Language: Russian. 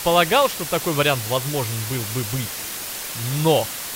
предполагал, что такой вариант возможен был бы быть. Но.